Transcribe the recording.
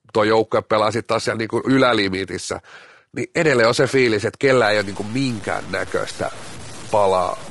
tuo joukkue pelaa sitten taas siellä niin ylälimitissä, niin edelleen on se fiilis, että kellä ei ole niinku minkään näköistä palaa